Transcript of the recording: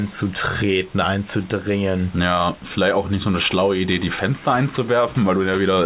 einzutreten, einzudringen. Ja, vielleicht auch nicht so eine schlaue Idee, die Fenster einzuwerfen, weil du ja wieder